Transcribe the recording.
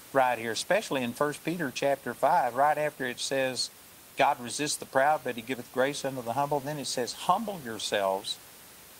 right here, especially in 1 Peter chapter 5, right after it says, God resists the proud, but he giveth grace unto the humble, then it says, Humble yourselves